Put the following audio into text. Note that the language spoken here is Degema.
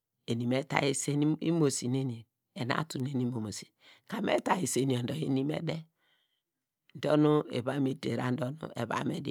eni me ta esi imosi neni yor, enatu neni imomosi kam eta isen yor dor eni me de dor nu baw eva me di